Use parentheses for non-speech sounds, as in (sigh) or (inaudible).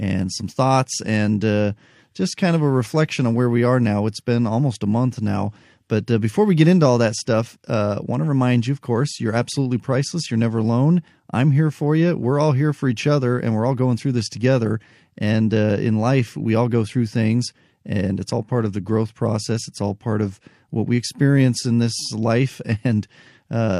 and some thoughts and uh, just kind of a reflection on where we are now. It's been almost a month now. But uh, before we get into all that stuff, uh, want to remind you, of course, you're absolutely priceless. You're never alone. I'm here for you. We're all here for each other, and we're all going through this together. And uh, in life, we all go through things, and it's all part of the growth process. It's all part of what we experience in this life. (laughs) And uh,